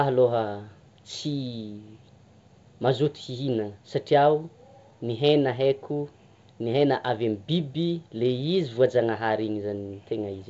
aloha tsy!!! mazoto tsy hihinana satria, ny hena haiko, ny hena avy amin'ny biby, le izy voajanahary iny zany no tegna izy